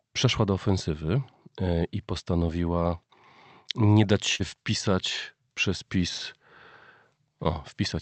przeszła do ofensywy y, i postanowiła nie dać się wpisać przez PiS. O, wpisać